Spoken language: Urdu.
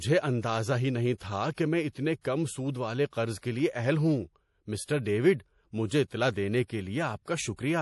مجھے اندازہ ہی نہیں تھا کہ میں اتنے کم سود والے قرض کے لیے اہل ہوں۔ Mister David! مجھے اطلاع دینے کے لیے آپ کا شکریہ۔